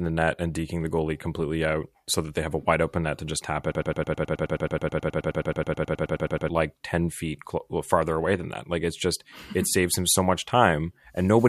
the net and deking the goalie completely out so that they have a wide open net to just tap it like 10 feet cl- farther away than that. Like it's just, it saves him so much time. And nobody